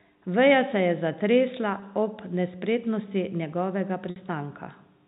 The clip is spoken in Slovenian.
Veja se je zatresla ob nespretnosti njegovega pristanka.